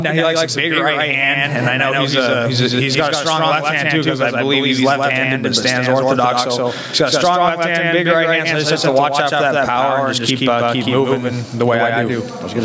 and down, he likes a big right hand, and I know he's a he's a, he's got a strong left hand too because I believe he's left-handed, but stands orthodox. So he's got a strong left hand, big right hand. So I just have to watch out for that power and just keep uh, keep moving the way I do. I was